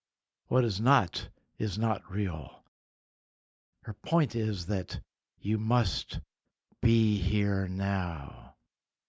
What is not is not real. Her point is that you must be here now.